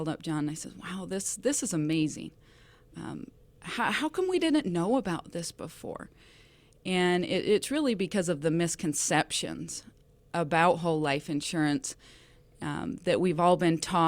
up John and I said, wow, this, this is amazing um, how, how come we didn't know about this before? And it, it's really because of the misconceptions about whole life insurance um, that we've all been